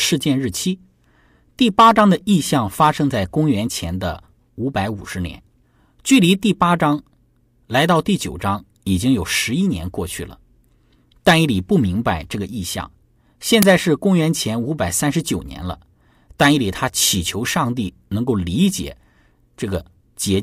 事件日期。第八章的意象发生在公元前的五百五十年，距离第八章来到第九章已经有十一年过去了。但以理不明白这个意象，现在是公元前五百三十九年了。但以理他祈求上帝能够理解这个洁